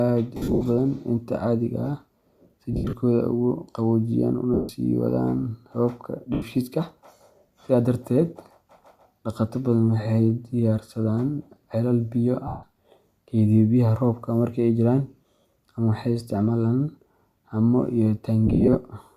aad uga badan inta caadiga ah si jirkooda ugu qaboojiyaan una sii wadaan hababka dheefshiidka. Sidaa darteed, dhaqato badan waxay diyaarsadaan ceelal biyo ah, kaydiya biyaha roobka marka ay jiraan, ama waxay isticmaalaan haamo iyo taangiyo